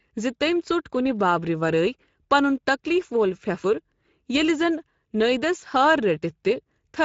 زِ تٔمۍ ژوٚٹ کُنہِ بٲبرِ ورٲے پنُن تکلیٖف وول پھٮ۪پُھر، ییلہٕ زن نٲوِدس ہارٕ رٔٹتھ تہِ